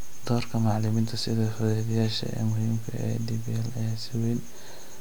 Doorka macallimiinta sida fududeeyayaasha muhiimka ah ee DPL ayaa si weyn